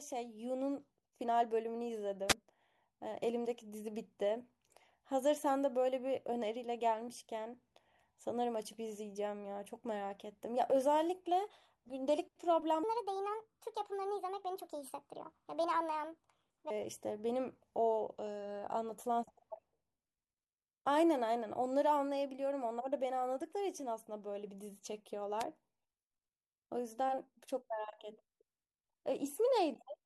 şey Yu'nun final bölümünü izledim. E, Elimdeki dizi bitti. Hazır sen de böyle bir öneriyle gelmişken sanırım açıp izleyeceğim ya. Çok merak ettim. Ya özellikle gündelik problemlere değinen Türk yapımlarını izlemek beni çok iyi hissettiriyor. Ya beni anlayan ve işte benim o e, anlatılan Aynen aynen. Onları anlayabiliyorum. Onlar da beni anladıkları için aslında böyle bir dizi çekiyorlar. O yüzden çok merak ettim. E, ismi neydi